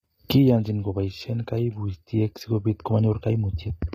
kianchin kobaishen kaibuitiek sikobit komanyor kaimutiet